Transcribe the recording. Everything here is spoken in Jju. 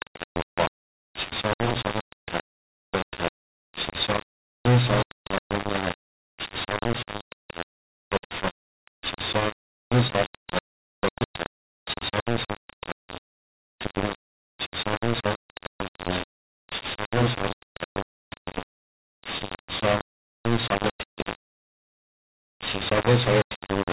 a̱ku̱tat bu a̱hwa, cyi swa bu nswak a̱ku̱tat bu a̱tat, cyi swa bu nswak a̱ku̱tat bu a̱naai, cyi swa bu nswak a̱ku̱tat bu a̱pfwn cyi swa bu nswak a̱ku̱tat bu a̱ku̱tat, cyi swa bu nswak a̱ku̱tat bu a̱tiyring, cyi swa bu nswak a̱ku̱tat bu a̱ninai, cyi swa bu nswak a̱ku̱tat bu a̱kubvuyring, cyi swa bu nswak atiyring. Cyi swa bu nswak a̱tiyring, cyi swa bu nswak a̱tiyring bu